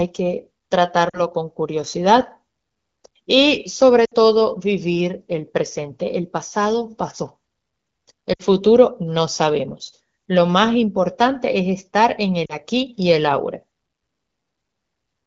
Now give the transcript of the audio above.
que tratarlo con curiosidad y sobre todo vivir el presente. El pasado pasó, el futuro no sabemos. Lo más importante es estar en el aquí y el ahora.